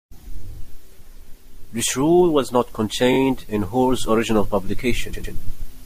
This rule was not contained in Hoare's original publication.